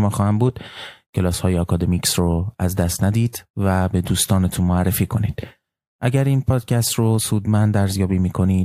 خواهم بود. کلاس های آکادمیکس رو از دست ندید و به دوستانتون معرفی کنید. اگر این پادکست رو سودمند ارزیابی می کنید